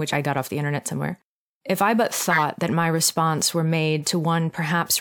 which I got off the internet somewhere, if I but thought that my response were made to one perhaps